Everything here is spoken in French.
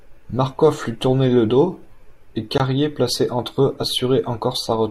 Marcof lui tournait le dos, et Carrier placé entre eux assurait encore sa